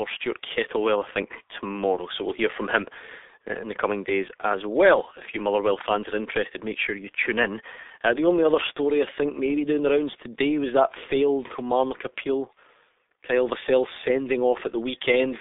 Stuart Kettlewell, I think, tomorrow. So we'll hear from him uh, in the coming days as well. If you Motherwell fans are interested, make sure you tune in. Uh, the only other story I think maybe doing the rounds today was that failed Kilmarnock appeal. Kyle Vassell sending off at the weekend.